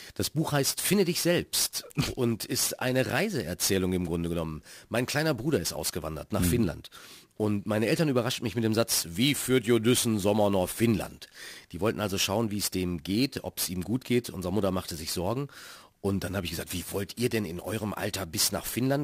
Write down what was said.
Das Buch heißt Finde dich selbst und ist eine Reiseerzählung im Grunde genommen. Mein mein kleiner Bruder ist ausgewandert nach mhm. Finnland. Und meine Eltern überraschten mich mit dem Satz, wie führt Jodüssen Sommer nach Finnland? Die wollten also schauen, wie es dem geht, ob es ihm gut geht. Unsere Mutter machte sich Sorgen. Und dann habe ich gesagt, wie wollt ihr denn in eurem Alter bis nach Finnland